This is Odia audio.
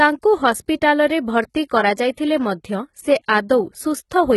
ତାଙ୍କୁ ହସପିଟାଲରେ ଭର୍ତ୍ତି କରାଯାଇଥିଲେ ମଧ୍ୟ ସେ ଆଦୌ ସୁସ୍ଥ